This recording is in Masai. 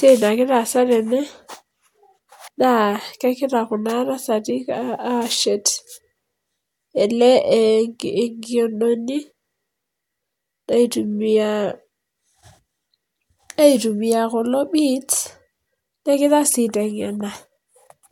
esiai nagira aasa tene, naa kegira Kuna tasati aashet, inkiodoni aitumia kulo beads negira sii aitengena